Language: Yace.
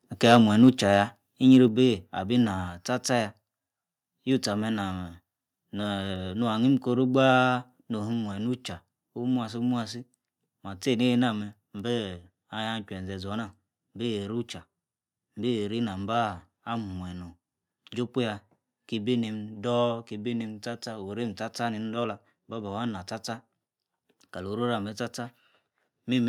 Kia muenyi nu- cha yah. inribeyi abi- nah tela- kia muenyi ah- meh naah. neeh nua him koru- gbaaa oha hi muenyi nucha. omuaso- muasi mah- tcheineina meh. imbe- ahia chwuenze zor- nah. imbi- rucha. imbiri namba. ah- muenyi norn. nah, jopuya kibi nim. Door!! kibi nim tcha- tcha orim tcha- tcha ni- dollar. amba- ba fuah nah tcha kalororah ah- meh tcha- tcha. mimeim